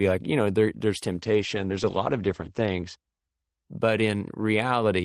be like, you know, there, there's temptation. There's a lot of different things. But in reality,